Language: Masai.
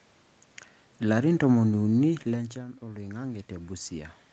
Ilari tomoniuni lenchan oloing'ang'e te Busia.